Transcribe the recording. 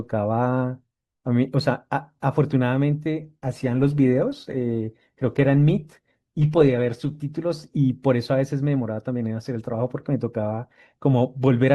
tocaba, a mí, o sea, a- afortunadamente hacían los videos, eh, creo que eran Meet, y podía ver subtítulos y por eso a veces me demoraba también en hacer el trabajo porque me tocaba como volver a